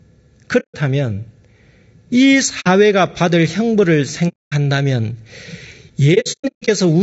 그렇다면 이 사회가 받을 형벌을 생각한다면 예수님께서